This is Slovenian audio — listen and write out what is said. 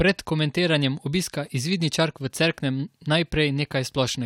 Pred komentiranjem obiska izvidničark v Cerknem najprej nekaj splošnega.